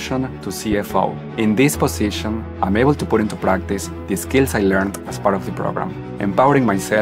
to CFO. In this position, I'm able to put into practice the skills I learned as part of the program, empowering myself